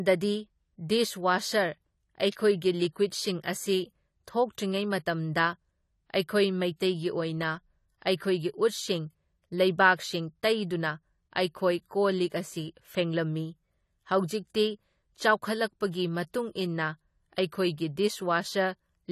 ꯃꯇꯝꯗꯗꯤ dishwasher ꯑꯩꯈꯣꯏꯒꯤ ꯂꯤꯀ꯭ꯋꯤꯠꯁꯤꯡ ꯑꯁꯤ ꯊꯣꯛꯇ꯭ꯔꯤꯉꯩ ꯃꯇꯝꯗ ꯑꯩꯈꯣꯏ ꯃꯩꯇꯩꯒꯤ ꯑꯣꯏꯅ ꯑꯩꯈꯣꯏꯒꯤ ꯎꯠꯁꯤꯡ ꯂꯩꯕꯥꯛꯁꯤꯡ ꯇꯩꯗꯨꯅ ꯑꯩꯈꯣꯏ ꯀꯣꯜ ꯂꯤꯛ ꯑꯁꯤ ꯐꯦꯡꯂꯝꯃꯤ, ꯍꯧꯖꯤꯛꯇꯤ ꯆꯥꯎꯈꯠꯂꯛꯄꯒꯤ ꯃꯇꯨꯡ ꯏꯟꯅ ꯑꯩꯈꯣꯏꯒꯤ ꯗꯤꯁ ꯋꯥꯁꯔ